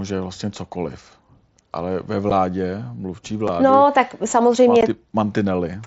může vlastně cokoliv, ale ve vládě, mluvčí vládě. no, tak samozřejmě má ty mantinely.